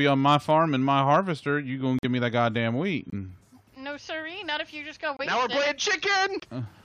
be on my farm and my harvester, you're gonna give me that goddamn wheat. No siree. Not if you're just gonna waste it. Now we're playing chicken. Uh,